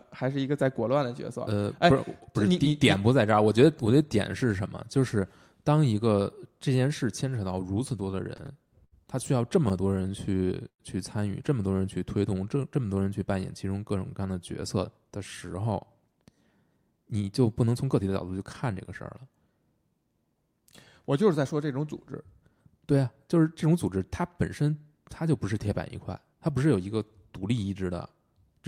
还是一个在裹乱的角色？呃，不是不是，你点不在这儿。我觉得，我觉得点是什么？就是当一个这件事牵扯到如此多的人，他需要这么多人去去参与，这么多人去推动，这这么多人去扮演其中各种各样的角色的时候，你就不能从个体的角度去看这个事儿了。我就是在说这种组织，对啊，就是这种组织，它本身它就不是铁板一块。他不是有一个独立意志的，只